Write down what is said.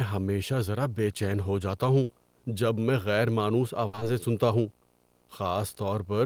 ہمیشہ ذرا بے چین ہو جاتا ہوں جب میں غیر مانوس آوازیں سنتا ہوں، خاص طور پر